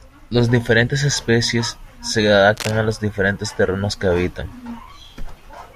Las diferentes especies se adaptan a los diferentes terrenos que habitan.